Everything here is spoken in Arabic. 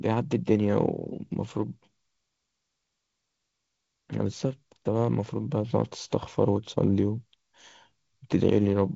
بيعدي الدنيا ومفروض يعني بالظبط طبعا المفروض بقى تقعد تستغفر وتصلي وتدعي لي ربنا